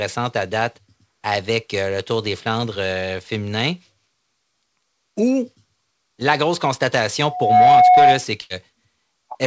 intéressante à date avec euh, le Tour des Flandres féminin. Ou, la grosse constatation pour moi, en tout cas, c'est que